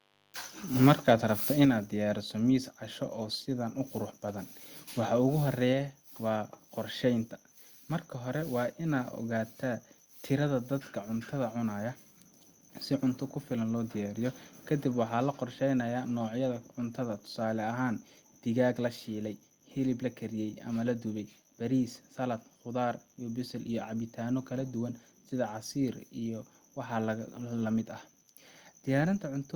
Marka aad rabto inaad diyaariso miis casho oo sidaan u qurux badan, waxa ugu horreeya waa qorsheynta. Marka hore waa in la ogaataa tirada dadka cuntada cunaya, si cunto ku filan loo diyaariyo. Kadib, waxaa la qorsheenayaa noocyada cuntada tusaale ahaan, digaag la shiilay, hilib la kariyey ama la dubay, bariis, saladh, khudaar la bisleeyey, iyo cabbitaanno kala duwan sida casiir miro lamid ah Diyaarinta